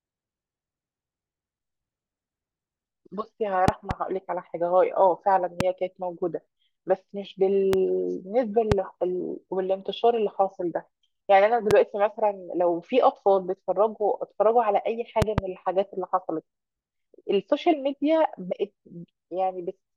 بصي يا رحمة هقولك على حاجة هاي اه فعلا هي كانت موجودة بس مش بالنسبة ال- ال- والانتشار اللي حاصل ده يعني انا دلوقتي مثلا لو في اطفال بيتفرجوا اتفرجوا على اي حاجة من الحاجات اللي حصلت السوشيال ميديا بقت يعني